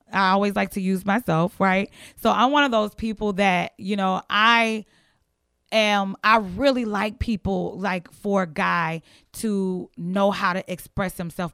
I always like to use myself, right? So I'm one of those people that, you know, I am I really like people like for a guy to know how to express himself